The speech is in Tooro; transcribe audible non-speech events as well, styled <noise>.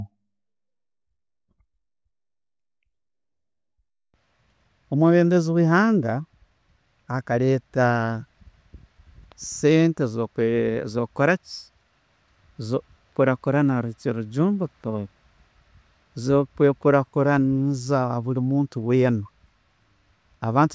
<noise> Omwebenbezi we'hanga akaleeta zeente zokukoora ki, zo kukurakurana orugyungu, orutooro. Ezo'kwekurakuranyiisa buli muntu weena. Abantu